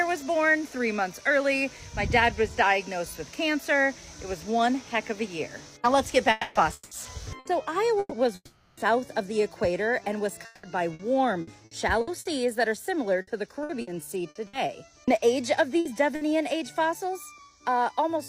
was born, three months early. My dad was diagnosed with cancer. It was one heck of a year. Now let's get back fossils. So Iowa was south of the equator and was covered by warm, shallow seas that are similar to the Caribbean Sea today. The age of these Devonian age fossils? Uh, almost